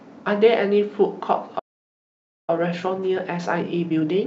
Are There any Food Court Or Restaurant near S I A Building